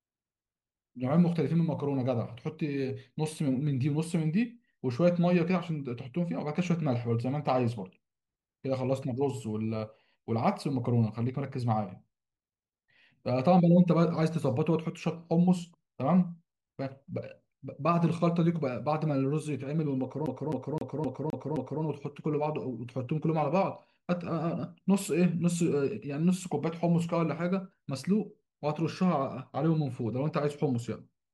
نوعين مختلفين من المكرونه جدع هتحطي نص من من دي ونص من دي وشويه ميه كده عشان تحطهم فيها وبعد كده شويه ملح برضه زي ما انت عايز برضه كده خلصنا الرز وال... والعدس والمكرونه خليك مركز معايا آه، طبعا بقى لو انت بقى عايز تظبطه وتحط شويه حمص تمام ب- ب- بعد الخلطه دي بقى- بعد ما الرز يتعمل والمكرونه وتحط كله بعض وتحطهم كلهم على بعض هت... آه، آه، آه، نص ايه نص آه، يعني نص كوبايه حمص كده ولا حاجه مسلوق وهترشها ع- عليهم من فوق ده لو انت عايز حمص يعني